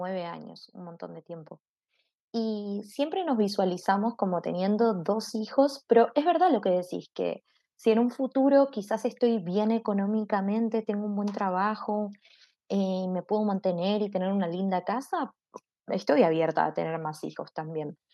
nueve años, un montón de tiempo. Y siempre nos visualizamos como teniendo dos hijos, pero es verdad lo que decís, que si en un futuro quizás estoy bien económicamente, tengo un buen trabajo, eh, me puedo mantener y tener una linda casa, estoy abierta a tener más hijos también,